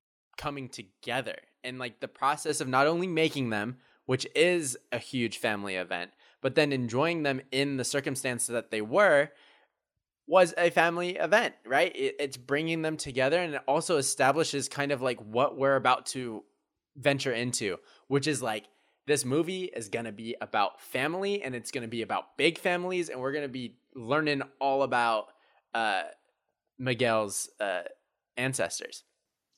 coming together and like the process of not only making them which is a huge family event. But then enjoying them in the circumstances that they were was a family event, right? it's bringing them together and it also establishes kind of like what we're about to venture into, which is like this movie is going to be about family and it's going to be about big families and we're going to be learning all about uh, Miguel's uh, ancestors.